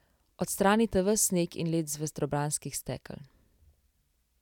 Odstranite ves sneg in led z vetrobranskih stekel.